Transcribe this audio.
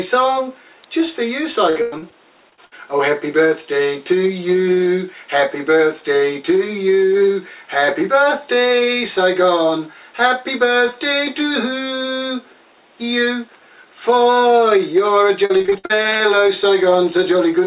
song just for you Saigon. Oh, happy birthday to you, happy birthday to you, happy birthday, Saigon, happy birthday to you! you. For you're a jolly good fellow, Saigon's a jolly good